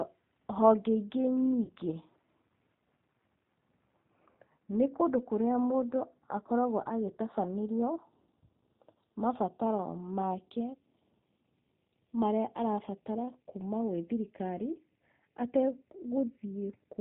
honge ingĩ nyingĩ. Nĩ kũndũ kũrĩa mũndũ akoragũo agĩtabanĩrio mabataro make marĩa arabatara kũma gwĩ thirikari, ategũthiĩ